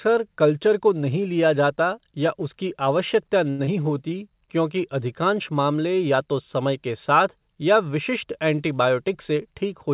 अक्सर कल्चर को नहीं लिया जाता या उसकी आवश्यकता नहीं होती क्योंकि अधिकांश मामले या तो समय के साथ या विशिष्ट एंटीबायोटिक्स से ठीक हो